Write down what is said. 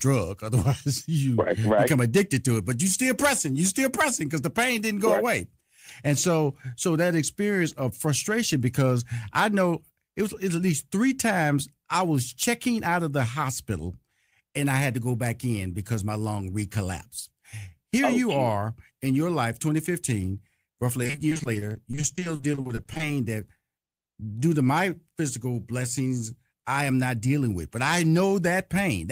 drug. Otherwise, you right, right. become addicted to it. But you still pressing. You still pressing because the pain didn't go right. away. And so, so that experience of frustration, because I know it was, it was at least three times I was checking out of the hospital and I had to go back in because my lung recollapsed. Here okay. you are in your life, 2015, roughly eight years later, you're still dealing with a pain that, due to my physical blessings, I am not dealing with. But I know that pain.